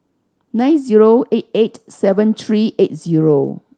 nine zero eight eight seven three eight zero